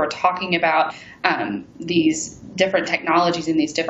are talking about um, these different technologies in these different